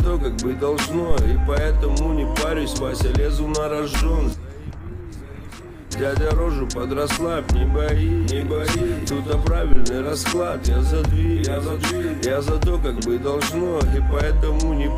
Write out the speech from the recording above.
то, как бы должно, и поэтому не парюсь Вася, лезу на рожон Дядя рожу подросла, не бои, не бои Тут а правильный расклад, я за дверь, я за дверь Я за то, как бы должно, и поэтому не